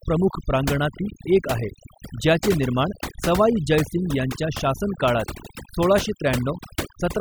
प्रमुख प्रांगणातील एक आहे ज्याचे निर्माण सवाई जय सिंह यांच्या शासनकाळात सोळाशे त्र्याण्णऊ सतराशे